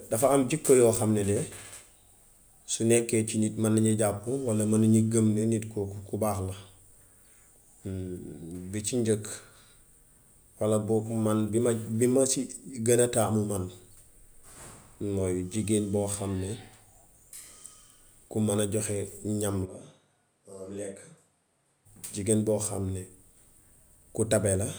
dafa am jikko yoo xam ne de su nekkee ci nit man na ñi jàppu walla ñu gëm ni nit kooku ku baax la. Bi ci njëkk walla boog man bi ma bi ma ci gën a taamu man mooy jigéen boo xam ne ku man a joxe ñam la maanaam lekk, jigéen boo xam ne ku tabe la